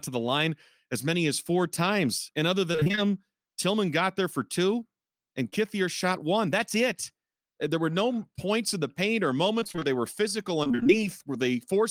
to the line as many as four times. And other than him, Tillman got there for two, and Kithier shot one. That's it. Uh, there were no points in the paint or moments where they were physical underneath, where they forced